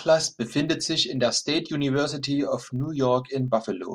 Nachlass befindet sich in der State University of New York in Buffalo.